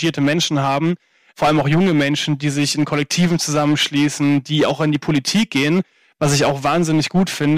Menschen haben, vor allem auch junge Menschen, die sich in Kollektiven zusammenschließen, die auch in die Politik gehen, was ich auch wahnsinnig gut finde